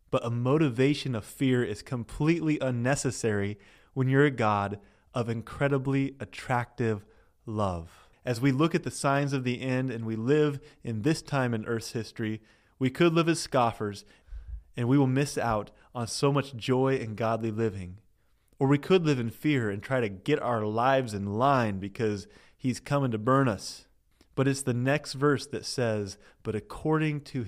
But a motivation of fear is completely unnecessary when you're a God of incredibly attractive love. As we look at the signs of the end and we live in this time in Earth's history, we could live as scoffers and we will miss out on so much joy and godly living. Or we could live in fear and try to get our lives in line because he's coming to burn us. But it's the next verse that says, But according to